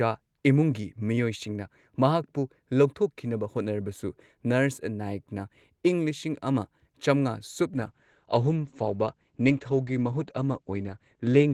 ꯏꯃꯨꯡꯒꯤ ꯃꯤꯑꯣꯏꯁꯤꯡꯅ ꯃꯍꯥꯛꯄꯨ ꯂꯧꯊꯣꯛꯈꯤꯅꯕ ꯍꯣꯠꯅꯔꯕꯁꯨ ꯅꯔꯁ ꯅꯥꯌꯛꯅ ꯏꯪ ꯂꯤꯁꯤꯡ ꯑꯃ ꯆꯝꯉꯥ ꯁꯨꯞꯅ ꯑꯍꯨꯝ ꯐꯥꯎꯕ ꯅꯤꯡꯊꯧꯒꯤ ꯃꯍꯨꯠ ꯑꯃ ꯑꯣꯏꯅ